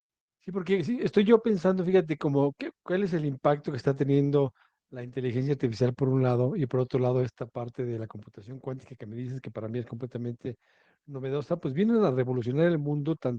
Sí, porque sí, estoy yo pensando, fíjate, como ¿qué- cuál es el impacto que está teniendo la inteligencia artificial por un lado y por otro lado esta parte de la computación cuántica que me dices que para mí es completamente novedosa, pues vienen a revolucionar el mundo